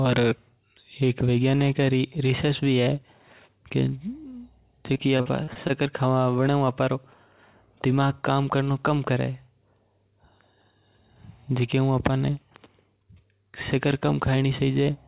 और घणा ऐसा फल फ्रूट ह जिका हू भी आप आहार में छिनी